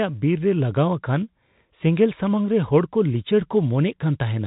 ᱵᱤᱨ ᱨᱮ ᱞᱟᱜᱟᱣ ᱟᱠᱟᱱ ᱥᱮᱸᱜᱮᱞ ᱥᱟᱢᱟᱝᱨᱮ ᱦᱚᱲ ᱠᱚ ᱞᱤᱪᱟᱹᱲ ᱠᱚ ᱢᱚᱱᱮᱜ ᱠᱟᱱ ᱛᱟᱦᱮᱱᱟ᱾